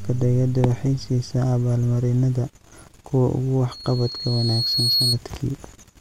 Shirkaddayadu waxay siisaa abaal-marinnada kuwa ugu waxqabadka wanaagsan sannadkii.